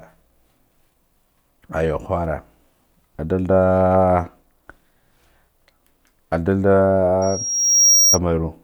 aye khara adalda, adalda kameroon